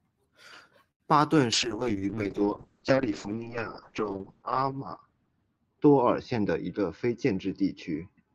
巴顿是位于美国加利福尼亚州阿马多尔县的一个非建制地区。